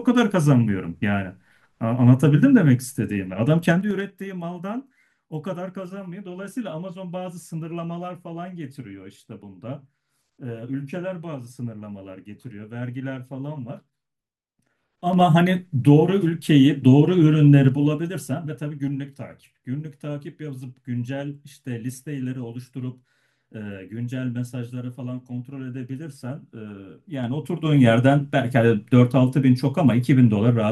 kadar kazanmıyorum yani. A- Anlatabildim demek istediğimi. Adam kendi ürettiği maldan o kadar kazanmıyor. Dolayısıyla Amazon bazı sınırlamalar falan getiriyor işte bunda. Ee, ülkeler bazı sınırlamalar getiriyor. Vergiler falan var. Ama hani doğru ülkeyi, doğru ürünleri bulabilirsen ve tabii günlük takip. Günlük takip yazıp güncel işte listeleri oluşturup e, güncel mesajları falan kontrol edebilirsen e, yani oturduğun yerden belki hani 4-6 bin çok ama 2 bin dolar rahat